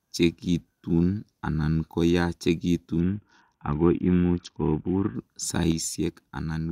komiachekitun anan koyachekitun ,ako imuchi kobur saisiek anan